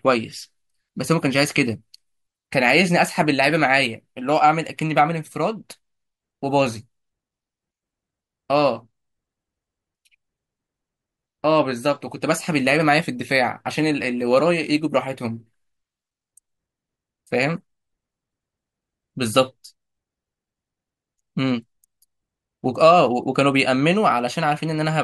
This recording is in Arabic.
كويس بس هو ما كانش عايز كده كان عايزني اسحب اللعيبه معايا اللي هو اعمل اكني بعمل انفراد وباظي اه اه بالظبط وكنت بسحب اللعيبه معايا في الدفاع عشان ال- اللي ورايا يجوا براحتهم فاهم بالظبط وك- اه و- وكانوا بيأمنوا علشان عارفين ان انا